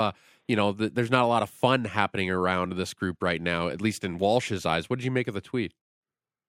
a you know th- there's not a lot of fun happening around this group right now, at least in Walsh's eyes. What did you make of the tweet?